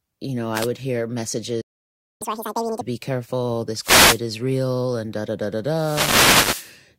you know, I would hear messages where he's like, baby, you need to be careful. This COVID is real and da da da da da.